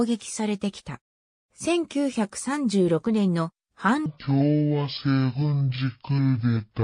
撃されてきた。1936年の反共和制軍事クーデ